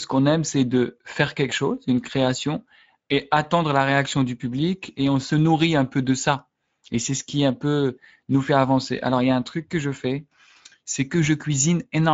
ce qu'on aime, c'est de faire quelque chose, une création, et attendre la réaction du public, et on se nourrit un peu de ça. Et c'est ce qui un peu nous fait avancer. Alors, il y a un truc que je fais, c'est que je cuisine